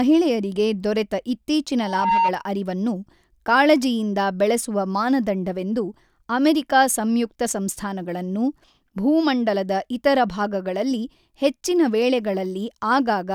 ಮಹಿಳೆಯರಿಗೆ ದೊರೆತ ಇತ್ತೀಚಿನ ಲಾಭಗಳ ಅರಿವನ್ನು ಕಾಳಜಿಯಿಂದ ಬೆಳೆಸುವ ಮಾನದಂಡವೆಂದು ಅಮೆರಿಕಾ ಸಂಯುಕ್ತ ಸಂಸ್ಥಾನಗಳನ್ನು ಭೂಮಂಡಲದ ಇತರ ಭಾಗಗಳಲ್ಲಿ ಹೆಚ್ಚಿನ ವೇಳೆಗಳಲ್ಲಿ ಆಗಾಗ